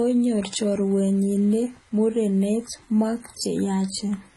Konyor chorwenyi ne murenet mook che yaachen